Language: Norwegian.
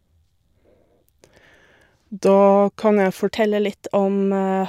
Da kan jeg fortelle litt om